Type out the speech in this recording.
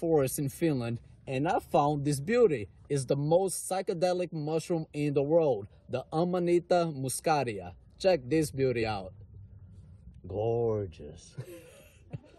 forest in Finland and I found this beauty. It's the most psychedelic mushroom in the world, the Amanita muscaria. Check this beauty out. Gorgeous.